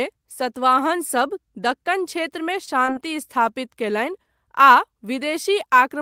सतवाहनसभ दक्कन क्षेत्रमे शान्ति स्थापित कयलनि आ विदेशी